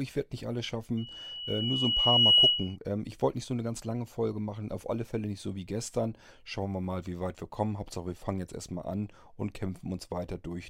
ich werde nicht alle schaffen, äh, nur so ein paar mal gucken. Ähm, ich wollte nicht so eine ganz lange Folge machen, auf alle Fälle nicht so wie gestern. Schauen wir mal, wie weit wir kommen. Hauptsache, wir fangen jetzt erstmal an und kämpfen uns weiter durch,